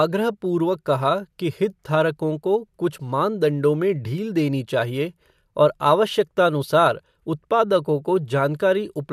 आग्रहपूर्वक कहा कि हितधारकों को कुछ मानदंडों में ढील देनी चाहिए और आवश्यकतानुसार उत्पादकों को जानकारी